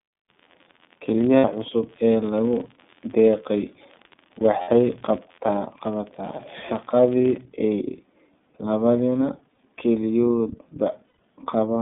Kelyaha cusub ee lagu deeqay waxay qabataa shaqadii ay labadiina kelyoodba qaban